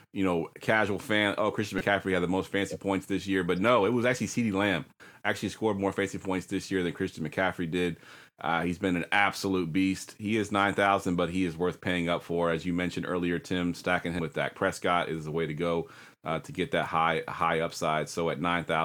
you know casual fan, oh Christian McCaffrey had the most fancy points this year, but no, it was actually CeeDee Lamb actually scored more fancy points this year than Christian McCaffrey did. Uh, he's been an absolute beast. He is 9,000, but he is worth paying up for. As you mentioned earlier, Tim, stacking him with Dak Prescott is the way to go uh, to get that high high upside. So at 9,000,